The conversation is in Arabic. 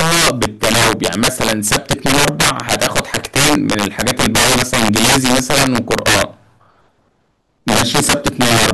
بالتناوب يعني مثلا سبت اتنين اربع هتاخد حاجتين من الحاجات الباقية مثلا انجليزي مثلا وقرآن ماشي سبت اتنين